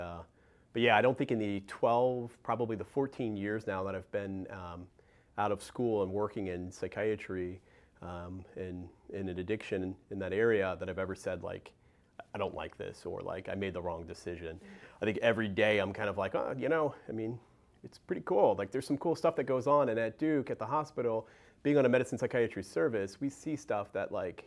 uh, but yeah, I don't think in the 12, probably the 14 years now that I've been um, out of school and working in psychiatry um, and, and in addiction in, in that area that I've ever said, like, I don't like this or like I made the wrong decision. Mm-hmm. I think every day I'm kind of like, oh, you know, I mean, it's pretty cool. Like there's some cool stuff that goes on. And at Duke, at the hospital, being on a medicine psychiatry service, we see stuff that like